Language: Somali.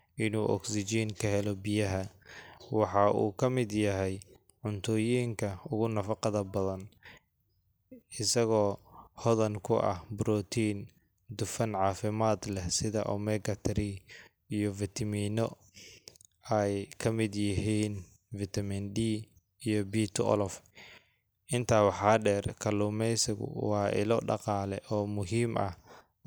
inuu oksijiin ka helo biyaha. Waxaa uu ka mid yahay cuntooyinka ugu nafaqada badan, isagoo hodan ku ah borotiin, dufan caafimaad leh sida omega three, iyo fiitamiino ay ka mid yihiin vitamin D iyo B twelve. Intaa waxaa dheer, kalluumaysigu waa ilo dhaqaale oo muhiim ah